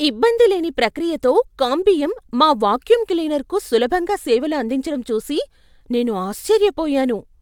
ఇబ్బందిలేని ప్రక్రియతో కాంబియం మా వాక్యూమ్ క్లీనర్కు సులభంగా సేవలు అందించడం చూసి నేను ఆశ్చర్యపోయాను.